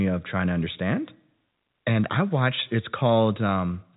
of trying to understand. And I watched, it's called um,